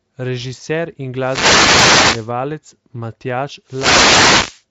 Režiser in glasbeni opremljevalec Matjaž Latin.